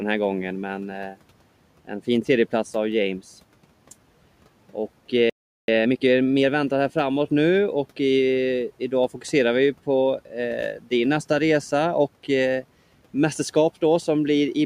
den här gången men eh, en fin tredjeplats av James. Och eh, mycket mer väntar här framåt nu och i, idag fokuserar vi på eh, din nästa resa och eh, mästerskap då som blir